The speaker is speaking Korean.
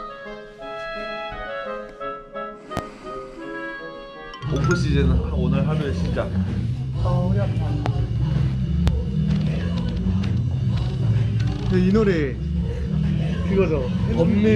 오프 시즌 오늘 하루의 시작. 아 우리 아파. 이 노래 그거죠. 엄